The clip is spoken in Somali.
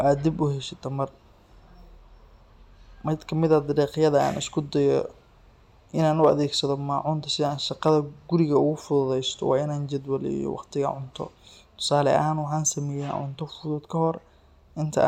aad dib uheshid tamar, mid kamid ah dariiqyada aan u isticmaalo maacunta si aan shaqada guriga oogu fududeesto waa inaan jadwal iyo waqti cuno, tusaale ahaan waxaan sameeya cunto fudud kahor inta